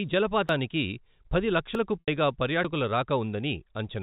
జలపాతానికి పది లక్షలకు పైగా పర్యాటకుల రాక ఉందని అంచనా.